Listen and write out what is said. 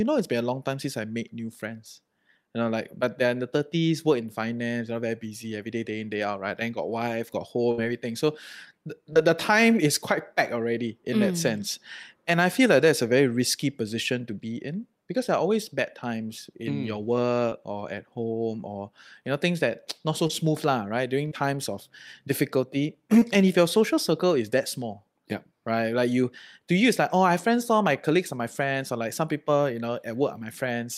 know, it's been a long time since I made new friends. You know, like but they're in the thirties, work in finance, are know, very busy every day, day in day out, right? And got wife, got home, everything. So the, the, the time is quite packed already in mm. that sense. And I feel like that's a very risky position to be in because there are always bad times in mm. your work or at home or you know things that not so smooth lah, right? During times of difficulty, and if your social circle is that small, yeah, right? Like you, to you it's like oh, have friends all my colleagues are my friends, or like some people you know at work are my friends,